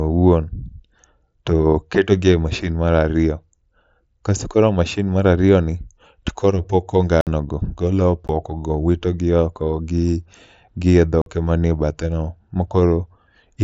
owuon to ketogi ei mashin marariyo. Kaso koro mashin marariyoni to koro poko ngano go, golo opokogo wito gi oko gi e dhoke manie bathe no. Ma koro